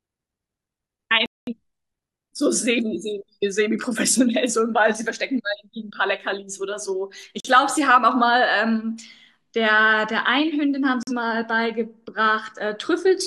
Ein So semi, semi, semi-professionell, so im Wald. Sie verstecken mal irgendwie ein paar Leckerlis oder so. Ich glaube, sie haben auch mal, ähm, der, der einen Hündin haben mal beigebracht, äh, Trüffel zu